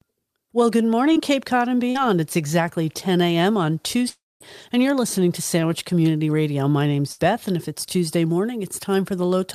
Well, good morning, Cape Cod and beyond. It's exactly 10 a.m. on Tuesday, and you're listening to Sandwich Community Radio. My name's Beth, and if it's Tuesday morning, it's time for the Low